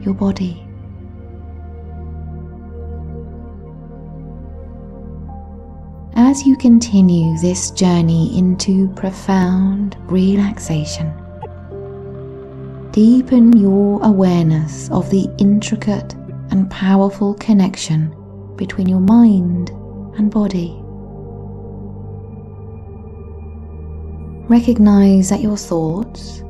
your body. As you continue this journey into profound relaxation, deepen your awareness of the intricate and powerful connection between your mind and body. Recognize that your thoughts,